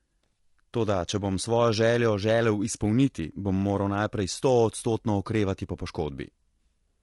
Toda če bom svojo željo želel izpolniti, bom moral najprej stoodstotno okrevati po poškodbi.